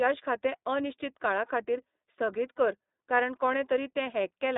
खातें अनिश्चित काळा खातीर स्थगीत कर कारण कोणे तरी तें हॅक केलां